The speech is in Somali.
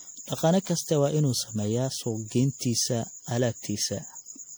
Dhaqane kasta waa inuu sameeyaa suuqgeyntiisa alaabtiisa.